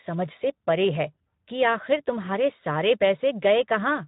समझ से परे है कि आख़िर तुम्हारे सारे पैसे गए कहां?